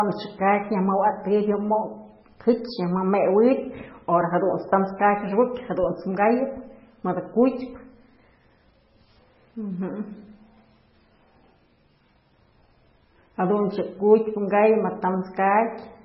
ëch ka'ak nyaj mëwa'atëp, jëch nyaj mëmëwëp mëdë ku'utpyë ahora jadunt's tams ka'ak xëkukyë jadunt's kayëp mëdë ku'utpyë, jadunch yë ku'utpyë ka'ak mëd tams kakyë.